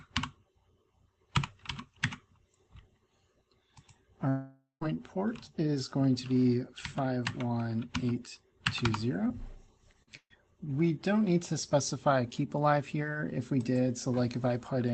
Our endpoint port is going to be 51820. We don't need to specify a keep alive here if we did. So like if I put